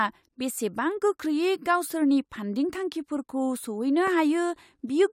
बेसेबां गोख्रैयै गावसोरनि फान्डिं थांखिफोरखौ सौहैनो हायो बेयो